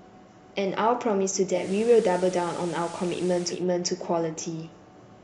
and our promise to them is that we will double down on our commitment to quality